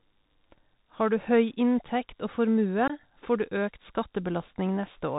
Har du høy inntekt og formue, får du økt skattebelastning neste